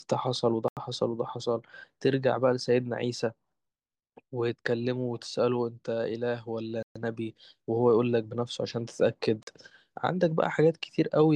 ده حصل وده حصل وده حصل ترجع بقى لسيدنا عيسى وتكلمه وتسأله أنت إله ولا نبي وهو يقول لك بنفسه عشان تتأكد عندك بقى حاجات كتير